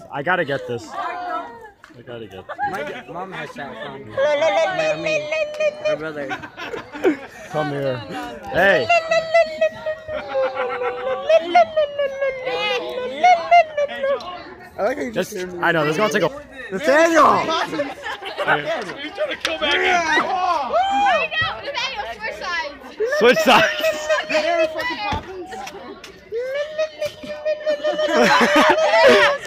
Yes. I gotta get this. I gotta get this. My mom has that phone. Her brother. Come here. Hey. I like how you just. I know. This is gonna take a. Nathaniel. He's trying to kill back. Nathaniel, switch sides. Switch sides.